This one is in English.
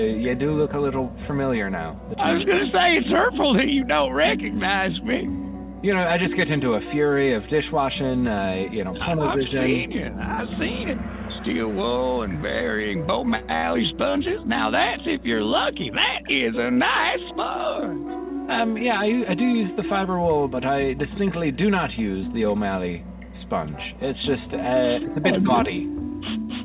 you do look a little familiar now. I was gonna say it's hurtful that you don't recognize me. You know, I just get into a fury of dishwashing, uh, you know, tunnel I've vision. I've seen you. I've seen it. Steel wool and varying bone alley sponges. Now that's if you're lucky. That is a nice sponge. Um, yeah, I, I do use the fiber wool, but I distinctly do not use the O'Malley sponge. It's just, uh, it's a bit I oh, gaudy.